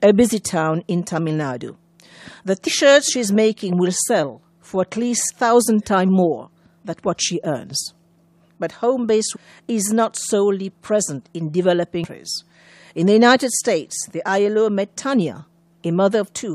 a busy town in Tamil Nadu. The t shirts she's making will sell for at least thousand times more than what she earns but home based is not solely present in developing countries. In the United States, the ILO met Tanya, a mother of two.